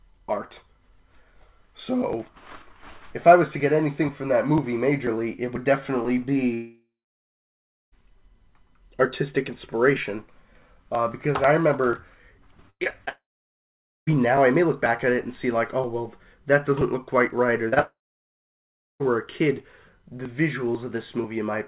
art. So, if I was to get anything from that movie majorly, it would definitely be artistic inspiration uh, because I remember yeah, now, I may look back at it and see like, oh well, that doesn't look quite right or that were a kid, the visuals of this movie, in my